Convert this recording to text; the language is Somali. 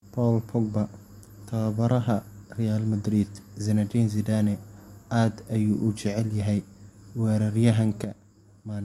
Paul Pogba: Tababaraha Real Madrid Zinedine Zidane aad ayuu u jecel yahay weeraryahanka Man